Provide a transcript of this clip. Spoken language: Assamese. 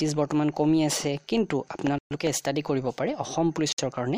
বৰ্তমান কমি আছে কিন্তু আপোনালোকে ষ্টাডি কৰিব পাৰে অসম পুলিচৰ কাৰণে